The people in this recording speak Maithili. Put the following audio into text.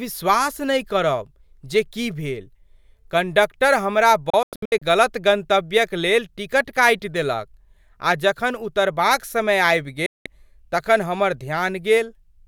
विश्वास नहि करब जे की भेल! कंडक्टर हमरा बसमे गलत गंतव्यक लेल टिकट काइट देलक , आ जखन उतरबाक समय आबि तखन हमर ध्यान गेल !